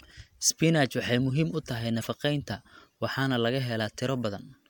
Spinach waxay muhiim u tahay nafaqeynta waxaana laga helaa tiro badan.